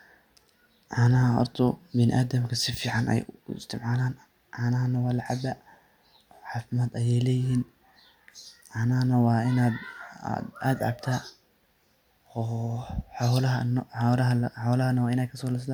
Canaahan horta bini adamka sifican ayay u istacmalan, canahan nah walacabaa cafimad aya leyehin, canahana waa inad cabta, xolaha nah wa inad kasolisata